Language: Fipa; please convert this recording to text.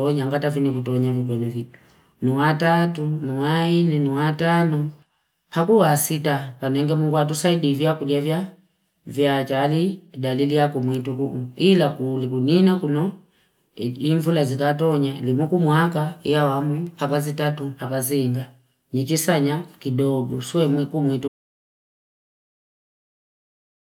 kutoonya, nga tafini kutoonya mkulivi. Nuwa tatu, nuwa ini, nuwa tanu. Hakuwa sita. Ndinge mwatu saiti hivya kuli hivya achali, idalili ya kumu ituku. Hila kulikunina kuno, imfula hizi katoonya, limu kumu haka, ya wamu, hapazi tatu, hapazi inga. Nchisanya kidobu. Sue mwiku, mwituku,